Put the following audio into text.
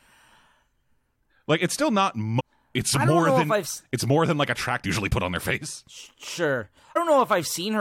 like it's still not much, it's more than it's more than like attractive usually put on their face. Sure, don't know if I've seen her